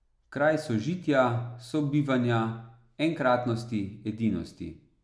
Kraj sožitja, sobivanja, enkratnosti, edinosti.